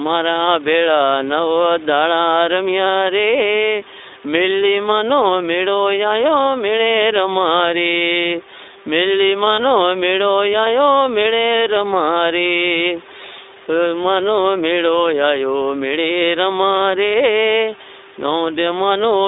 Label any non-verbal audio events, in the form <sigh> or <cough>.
<unintelligible>